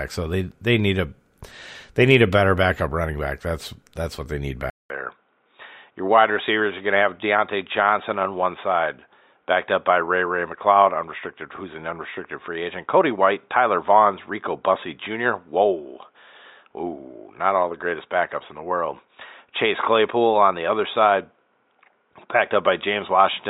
back. So they they need a they need a better backup running back. That's that's what they need back there. Your wide receivers are going to have Diontae Johnson on one side, backed up by Ray Ray McCloud, unrestricted, who's an unrestricted free agent. Cody White, Tyler Vaughns, Rico Bussey Jr. Whoa. Ooh, not all the greatest backups in the world. Chase Claypool on the other side, backed up by James Washington,